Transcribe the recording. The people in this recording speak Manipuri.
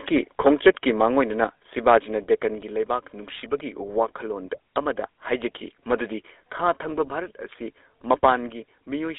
ꯈꯣꯡꯆꯠꯀꯤ ꯃꯥꯡꯑꯣꯏꯅꯅ ꯁꯤꯕꯥꯖꯤꯅ ꯗꯦꯛꯀꯥꯟꯒꯤ ꯂꯩꯕꯥꯛ ꯅꯨꯡꯁꯤꯕꯒꯤ ꯋꯥꯈꯜꯂꯣꯟ ꯑꯃꯗ ꯍꯥꯏꯖꯈꯤ, ꯃꯗꯨꯗꯤ ꯈꯥ ꯊꯪꯕ ꯚꯥꯔꯠ ꯑꯁꯤ ꯃꯄꯥꯟꯒꯤ